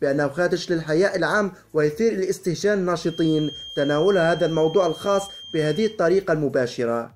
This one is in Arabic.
بأنه خادش للحياء العام ويثير الاستهجان الناشطين تناول هذا الموضوع الخاص بهذه الطريقة المباشرة